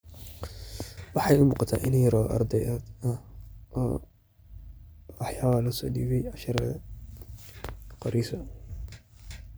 Waxaa igamuqata inan yar oo ardey ah waxyaabaha losodibey cashiradha qoreyso.